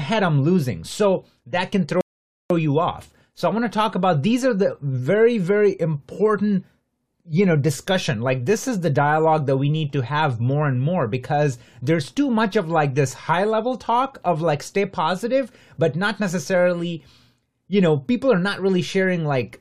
head, I'm losing. So that can throw you off. So I want to talk about these are the very, very important you know discussion like this is the dialogue that we need to have more and more because there's too much of like this high level talk of like stay positive but not necessarily you know people are not really sharing like